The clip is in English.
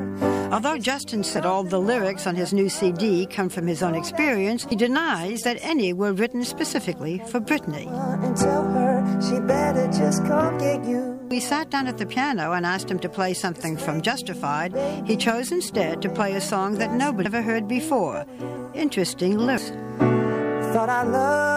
Although Justin says that all the lyrics on his new CD come from his own experience, he denies that any were written specifically for Britney. we sat down at the piano and asked him to play something from Justified, he chose instead to play a song that nobody ever heard before. Interesting lyrics. Thought I